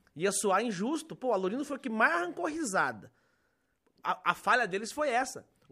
ia soar injusto. Pô, a Lorino foi o que mais arrancou risada. A, a falha deles foi essa.